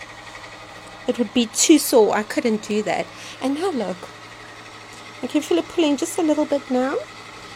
it would be too sore. I couldn't do that. And now look, I can feel it pulling just a little bit now.